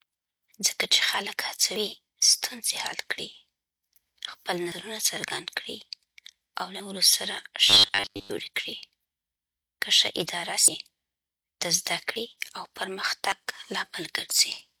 ځکه چې خلک هڅوي ستونزې حل کړي، خپل نظرونه څرګند کړي او له نورو سره ښه اړیکې جوړې کړي. که ښه اداره سي، د زده کړې او پرمختګ لامل ګرځي.